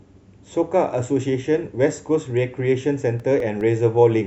Soka Association West Coast Recreation Centre and Reservoir Link